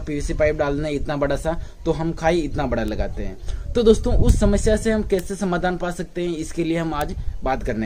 PVC pipe डाल दें इतना बड़ा सा तो हम खाई इतना बड़ा लगाते हैं तो दोस्तों उस समस्या से हम कैसे समाधान पा सकते हैं इसके लिए हम आज बात करने